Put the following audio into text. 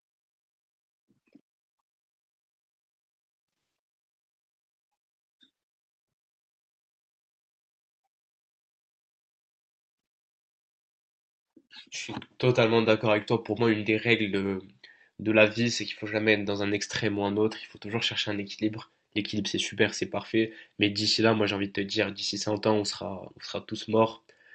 Je suis totalement d'accord avec toi. Pour moi, une des règles de, de la vie, c'est qu'il faut jamais être dans un extrême ou un autre. Il faut toujours chercher un équilibre. L'équilibre, c'est super, c'est parfait. Mais d'ici là, moi, j'ai envie de te dire, d'ici 100 ans, on sera, on sera tous morts.